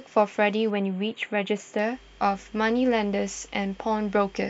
for Fredy when you reach Registry of Moneylenders and Pawnbrokers